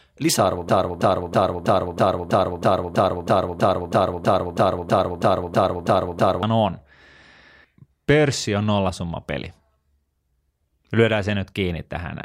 lisäarvon on. Pörssi on nollasumma peli Lyödään se nyt kiinni tähän näin.